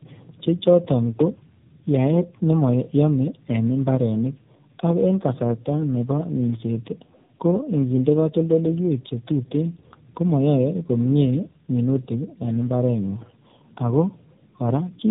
che choto ko: Yaet nemoyome en mbarenik ak en kasarta nebo minset ko inginde katoltoleiwek che tuten komoyae komyee minutik en mbarenyun. Ago kora kit